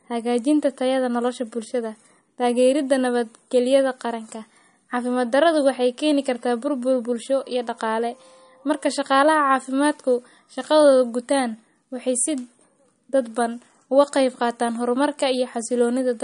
hagaajinta tayada nolosha bulshada, taageerida nabadgeliyada qaranka. Caafimaad daraduhu waxay keeni kartaa burbur bulsho iyo dhaqaale. Marka shaqaalaha caafimaadku shaqadood gutaan, waxy si dadban u waqay faaqaataan horumarka iyo xasiloonida